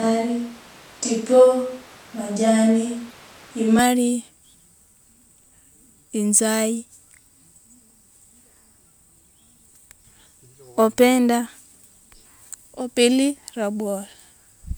Rachari, tibo, imali, inzayi, openda, opili, rabwori.